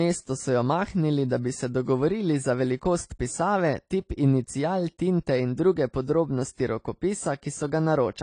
mesto so jo mahnili, da bi se dogovorili za velikost pisave, tip inicial, tinte in druge podrobnosti rokopisa, ki so ga naročali.